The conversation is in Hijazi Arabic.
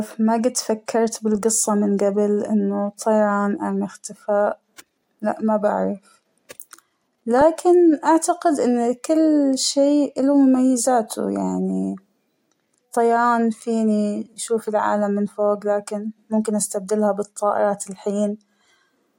ما جيت فكرت بالقصة من قبل أنه طيعان ام إختفاء لأ ما بعرف ، لكن أعتقد أن كل شى إله مميزاته يعنى طيعان فينى أشوف العالم من فوق لكن ممكن استبدلها بالطائرة الحين